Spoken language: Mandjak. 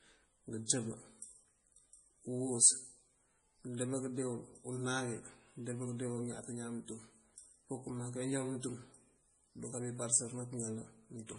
Ngëënţëb, uwus mëëndeembá këëndeewul; wúunáangi mëëndeembá këëndeewul uñáat iñan mëëntum. fok këëmaŋ keeñáaw mëëntum kërukáa paţësar dí pëëñáal mëëntum.